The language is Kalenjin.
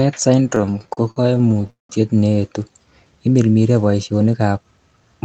Rett syndrome ko koimutiet neetu, imirmire boisionikab